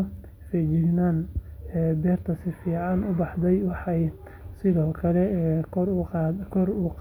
feejignaan beerta si fiican u baxday waxay sidoo kale kor u